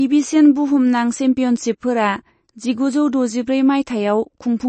गिबिसिन बुहुमनां चेम्पियनशिपफोरा जिगुजौ द'जिब्रै मायथाइयाव